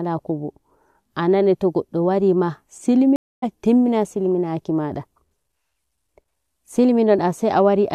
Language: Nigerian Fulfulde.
wala kobo a nanai to goɗɗo wari ma silminoda timmina silminaki mada